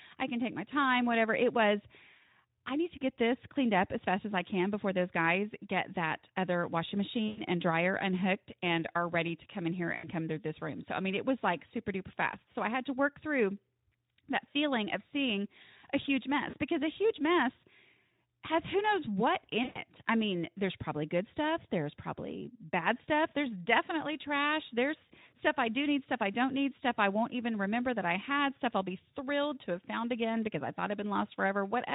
I can take my time, whatever. It was, I need to get this cleaned up as fast as I can before those guys get that other washing machine and dryer unhooked and are ready to come in here and come through this room. So, I mean, it was like super duper fast. So, I had to work through that feeling of seeing a huge mess because a huge mess has who knows what in it. I mean, there's probably good stuff, there's probably bad stuff, there's definitely trash, there's stuff I do need, stuff I don't need, stuff I won't even remember that I had, stuff I'll be thrilled to have found again because I thought I'd been lost forever, whatever.